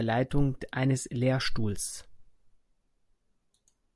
Leitung eines Lehrstuhls.